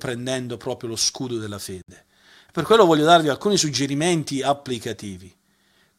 prendendo proprio lo scudo della fede. Per quello voglio darvi alcuni suggerimenti applicativi.